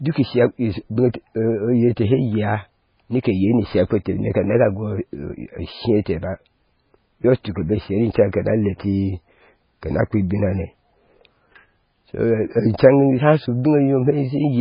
duk isheekpe et oyete she yea nike yee ni shekpete nike neka aneka agoi ishii ete ba yɔitak ceŋ bik háá shu ubiŋe yime she yei